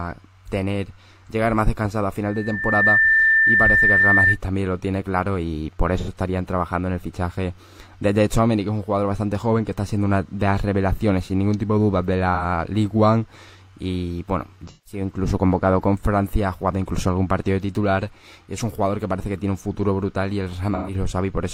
tener llegar más descansado a final de temporada y parece que el Real Madrid también lo tiene claro y por eso estarían trabajando en el fichaje de De Chomeni, que es un jugador bastante joven que está siendo una de las revelaciones sin ningún tipo de duda de la League One y bueno, ya sido incluso convocado con Francia, ha jugado incluso algún partido de titular, es un jugador que parece que tiene un futuro brutal y el Real lo sabe y por eso